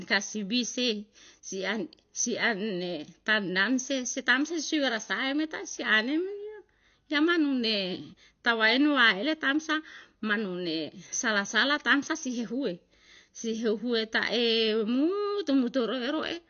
kasibi se, si an, si an tandan se se tamse siwara sai me tae si anemenyo jaman nun ne twaen waele tam sa manu ne salah salah tam sa si hihuwe, si hihuwe ta'e mutu mutu roroe